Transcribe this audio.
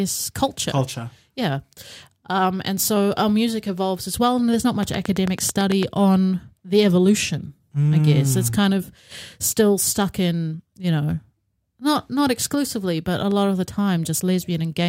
guess, culture. Culture. Yeah. Um, and so our music evolves as well, and there's not much academic study on the evolution. I guess it's mm. kind of still stuck in, you know, not not exclusively, but a lot of the time, just lesbian and gay